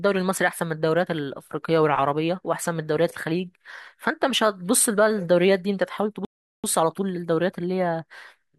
الدوري المصري احسن من الدوريات الافريقيه والعربيه واحسن من دوريات الخليج فانت مش هتبص بقى للدوريات دي انت تحاول تبص على طول للدوريات اللي هي